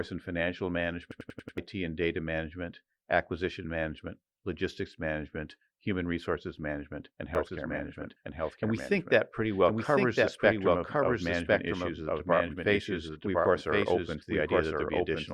and financial management, IT and data management, acquisition management, logistics management, human resources management, and healthcare management. And we think that pretty well covers the spectrum of, of management issues that the department faces. We, of course, are open to the idea that there be additional